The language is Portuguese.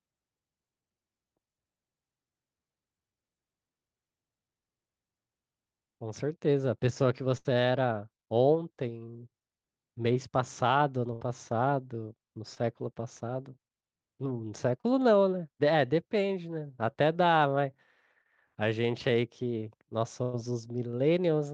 Com certeza. A pessoa que você era ontem, mês passado, ano passado, no século passado. No, no século não, né? De- É, depende, né? Até dá, mas a gente aí que nós somos os millennials,